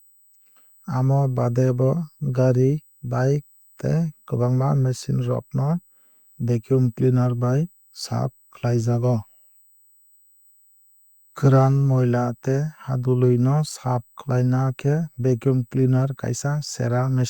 Amo baade bo gari bike tei kwbangma machine rok no vacuum cleaner bai saaf khlaijago. Kwran moila tei hadulwui no saaf khlaina khe vacuum cleaner kaisa sera